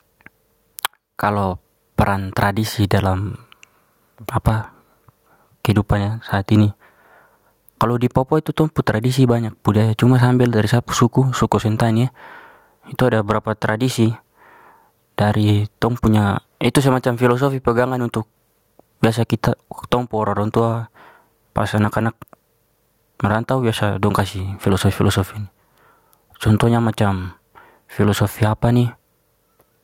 kalo peran tradisi dalam kehidupan ya saat ini, kalo di papua tu tong pu tradisi banyak, budaya, cuma sa ambil dari sa pu suku, suku sentani e, itu ada berapa tradisi dari tong punya itu semacam filosofi pegangan untuk biasa kita- tong pu orang-orang tua pas anak-anak merantau biasa dong kasih filosofi-filosofi. Contohnya macam filosofi